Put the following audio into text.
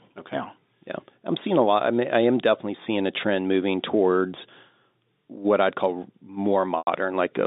Okay. Yeah. yeah. I'm seeing a lot. I, mean, I am definitely seeing a trend moving towards what I'd call more modern, like a